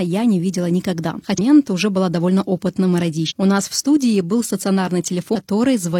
я не видела никогда. Хотя момент уже была довольно опытным радищиком. У нас в студии был стационарный телефон, который